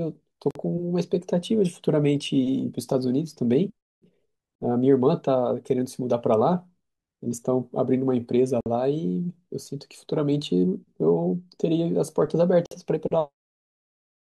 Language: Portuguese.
eu tô com uma expectativa de futuramente ir para os Estados Unidos também. A minha irmã tá querendo se mudar para lá. Eles estão abrindo uma empresa lá e eu sinto que futuramente eu teria as portas abertas para ir para lá,